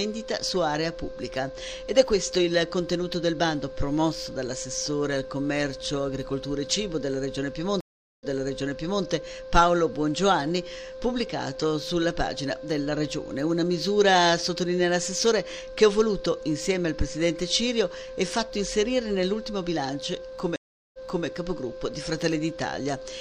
vendita su area pubblica. Ed è questo il contenuto del bando promosso dall'assessore al commercio, agricoltura e cibo della Regione Piemonte, Paolo Buongiovanni, pubblicato sulla pagina della Regione. Una misura, sottolinea l'assessore, che ho voluto insieme al Presidente Cirio e fatto inserire nell'ultimo Massimo Bilanci come capogruppo di Fratelli d'Italia